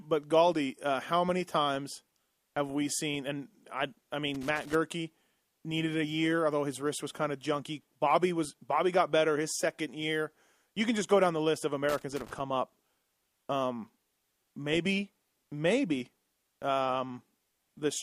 But Galdi, uh, how many times have we seen? And I I mean Matt Goerke needed a year, although his wrist was kind of junky. Bobby was Bobby got better his second year. You can just go down the list of Americans that have come up. Um, maybe maybe um, the